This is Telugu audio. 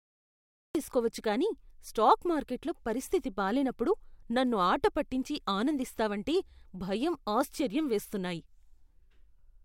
చేసుకోవచ్చు కానీ స్టాక్ మార్కెట్లో పరిస్థితి బాలేనప్పుడు నన్ను ఆట పట్టించి ఆనందిస్తావంటే భయం, ఆశ్చర్యం వేస్తున్నాయి.